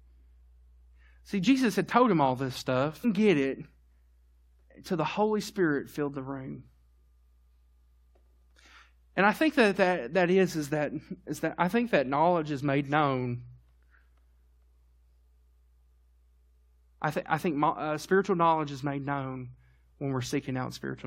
See, Jesus had told them all this stuff, get it until the Holy Spirit filled the room. And I think that that, that is, is that is that I think that knowledge is made known I, th- I think my, uh, spiritual knowledge is made known when we're seeking out spiritual